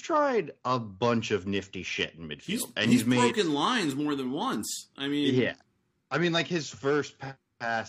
tried a bunch of nifty shit in midfield. He's, and he's, he's made, broken lines more than once. I mean, yeah. I mean, like his first pass pass